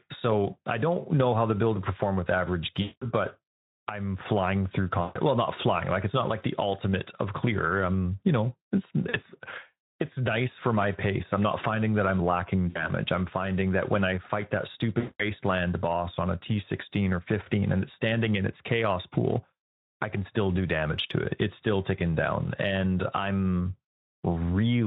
so I don't know how the build will perform with average gear, but I'm flying through content. Well, not flying. Like it's not like the ultimate of clear. Um, you know, it's it's it's nice for my pace. I'm not finding that I'm lacking damage. I'm finding that when I fight that stupid wasteland boss on a T16 or 15 and it's standing in its chaos pool, I can still do damage to it. It's still ticking down. And I'm really